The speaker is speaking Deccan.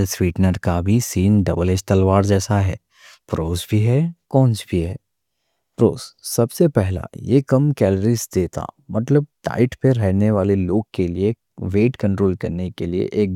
سویٹنر کا بھی سین ڈبل ایج تلوار جیسا ہے، پروز بھی ہے کونس بھی ہے۔ پروز سب سے پہلا، یہ کم کیلوریز دیتا۔ مطلب ڈائٹ پہ رہنے والے لوگوں کے لیے ویٹ کنٹرول کرنے کے لیے ایک